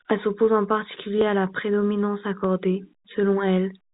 Elle s'oppose en particulier à la prédominance accordée, selon elle,